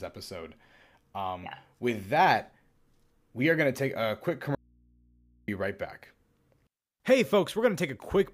episode. Um, yeah. With that, we are going to take a quick commercial be right back. Hey, folks, we're going to take a quick